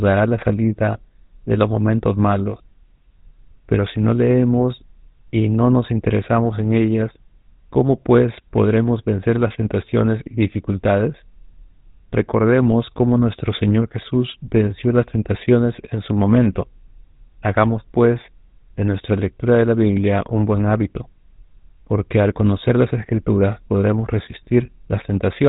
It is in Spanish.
dará la salida de los momentos malos pero si no leemos y no nos interesamos en ellas, ¿cómo pues podremos vencer las tentaciones y dificultades? Recordemos cómo nuestro Señor Jesús venció las tentaciones en su momento. Hagamos pues de nuestra lectura de la Biblia un buen hábito, porque al conocer las escrituras podremos resistir las tentaciones